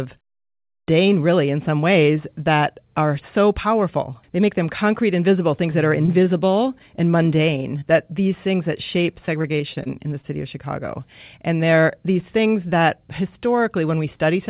of mundane, really, in some ways, that are so powerful. They make them concrete and visible, things that are mm-hmm. invisible and mundane, that these things that shape segregation in the city of Chicago. And they're these things that historically, when we study